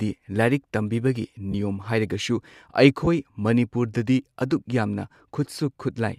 ꯂꯥꯏꯔꯤꯛ ꯇꯝꯕꯤꯕꯒꯤ ꯅꯤꯌꯣꯝ ꯍꯥꯏꯔꯒꯁꯨ ꯑꯩꯈꯣꯏ ꯃꯅꯤꯄꯨꯔꯗꯗꯤ ꯑꯗꯨꯛꯌꯥꯝꯅ ꯈꯨꯠꯁꯨ ꯈꯨꯠꯂꯥꯏ